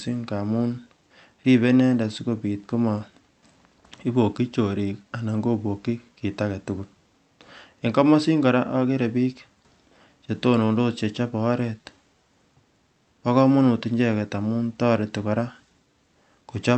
missing ngamun ribe inendet sikobit komoiboki chorik anan koboki kit agetukul, en komosin koraa okere bik chechobe oret bo komonut icheket amun toreti koraa kochob